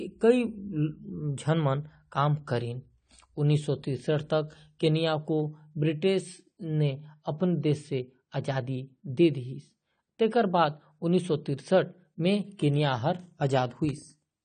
क्षेत्र म पहुंच गे। केन्या एक बहु-जातीय राज्य हावय, जेकर सीमा अफ्रीका के बंटू, नीलो-सहारा अउ एफ्रो-एशियाई जातीय-भाषाई क्षेत्र के चौराहे म आधुनिक राज्य के संग हावय।